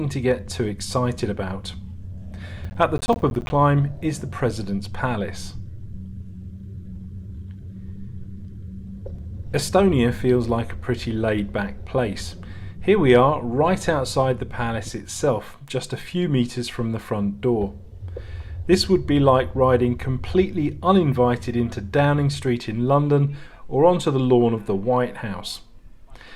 to get too excited about. At the top of the climb is the President's Palace. Estonia feels like a pretty laid back place. Here we are, right outside the palace itself, just a few metres from the front door. This would be like riding completely uninvited into Downing Street in London or onto the lawn of the White House.